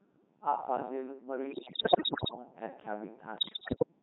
Art Fazil Marie Ethel Bong and Kelvin Tan